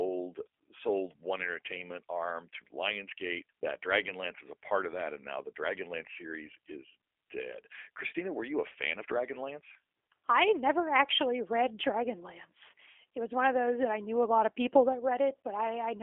sold sold one entertainment arm to Lionsgate, that Dragonlance is a part of that, and now the Dragonlance series is dead. Christina, were you a fan of Dragonlance? I never actually read Dragonlance. It was one of those that I knew a lot of people that read it, but I, I